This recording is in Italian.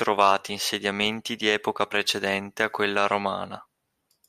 trovati insediamenti di epoca precedente a quella romana.